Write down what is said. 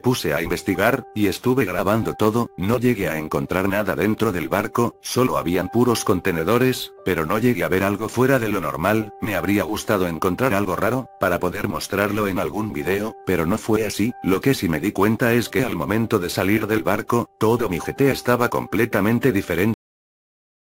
puse a investigar, y estuve grabando todo, no llegué a encontrar nada dentro del barco, solo habían puros contenedores, pero no llegué a ver algo fuera de lo normal, me habría gustado encontrar algo raro, para poder mostrarlo en algún video, pero no fue así, lo que sí me di cuenta es que al momento de salir del barco, todo mi GTA estaba completamente diferente serio,